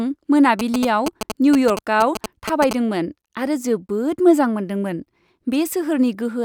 मोनाबिलियाव निउयर्कआव थाबायदोंमोन आरो जोबोद मोजां मोनदोंमोन। बे सोहोरनि गोहोआ